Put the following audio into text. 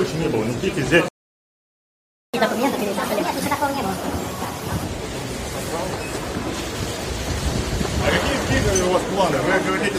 больше не было? Никаких изъятий документов или еще что-либо? Нет, ничего такого не было. А какие фигуры у вас планы? Вы говорите